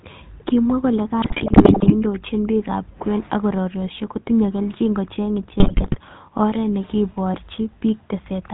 kimwa kole kasit nyi neindojin bik ab kwen ak urerosiek ko tinye keljin kocheng icheket oret nekeborji bik teset